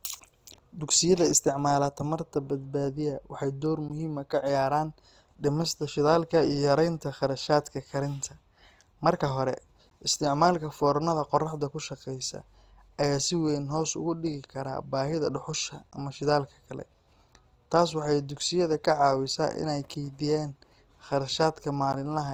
Dugsiyada isticmaala tamarta-badbadiya waxay door muhiim ah ka ciyaaraan dhimista shidaalka iyo yareynta kharashaadka karinta. Marka hore, isticmaalka foornada qoraxda ku shaqeysa ayaa si weyn hoos ugu dhigi kara baahida dhuxusha ama shidaalka kale. Taas waxay dugsiyada ka caawisaa in ay kaydiyaan qarashaadka maalinlaha